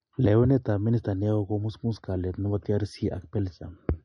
lewenet ap minista neoo komusmus kalyet nebo DRC ag peljam